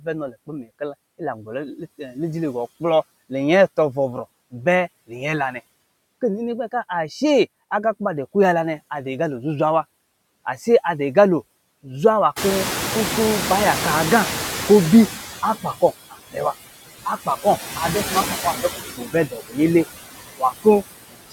bɛ gɔ lijili gɔɔ kplɔ liyɛ atɔ vrɔvrɔ nɛ bɛ linyɛ lanɛ kɔ mɛ kɔ ashe aga kɔ ba dɔ gwaya la nɛ adɔ aga lo zuzwa vdɔ agalo zwa nwa kɔ ba yaka aga kɔ si akp kɔ abɛ wa akpa kɔ abɛ kukpo dɔ miyele nwa kɔ ɔ